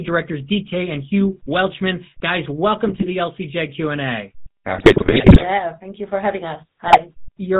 directors DK and Hugh Welchman. Guys, welcome to the LCJ Q&A. Happy to be here. Yeah, thank you for having us. Hi. Your